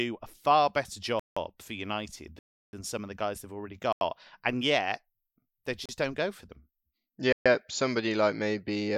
do a far better job for United than some of the guys they've already got. And yet, they just don't go for them. Yeah, somebody like maybe